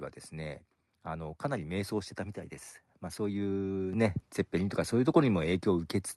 はですね、あの、かなり迷走してたみたいです。まあそういうね、ゼッペリンとかそういうところにも影響を受けつ